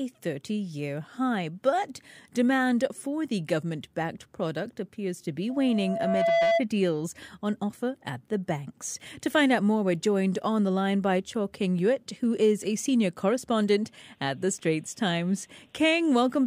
a 30 year high, but demand for the government backed product appears to be waning amid better deals on offer at the banks. To find out more, we're joined on the line by Cho King Yuet, who is a senior correspondent at the Straits Times. King, welcome